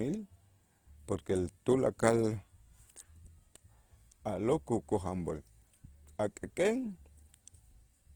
tulakal a'lo' kukujanb'äl, ajk'ek'en